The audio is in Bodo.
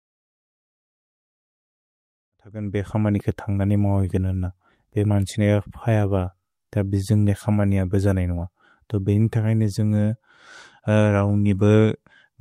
बे इम्न् त्क्सिनि तक्स्इ द्ज्न्ग् नेन्त्कन् बे क्समनिक त्न्ग्दनि मव्गन् अन्। भे इम्न् त्क्सिनि अख्प्य ब, त् बे द्ज्न्ग् ने क्समनिय बेजन्इनु ब। त् बे इम्न् त्क्सैनि द्ज्न्ग् रौनिबु